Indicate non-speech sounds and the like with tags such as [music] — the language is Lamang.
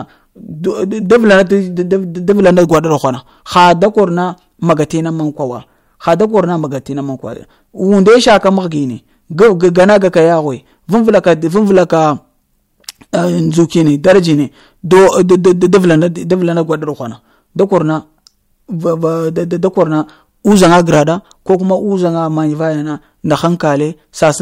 to [hesitation] da vla na gwaɗa ɗughwana, aha da kor na maga inna mankwa wa, ha da kor na maga t'ina mankwa unde sha ka mahgine, gu gana ga ka yaghwe vun-vla vun-vla ka [hesitation] ndzuki ne daradz ne, to da-da-da- da vla na da vlana gwada ɗughwana, da kor na, a. a ɓ da kor na, uzhaŋga gra ɗa ko kuma uzhaŋga men vaya na, nda hankale sa